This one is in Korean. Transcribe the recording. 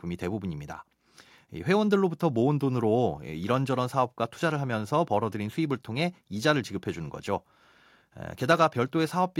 상품이 대부분입니다. 회원들로부터 모은 돈으로 예, 이런저런 사업과 투자를 하면서 벌어들인 수입을 통해 이자를 지급해 주는 거죠. 게다가 별도의 사업비나